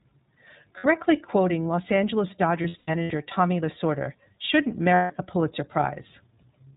Correctly quoting Los Angeles Dodgers manager Tommy Lasorda shouldn't merit a Pulitzer Prize.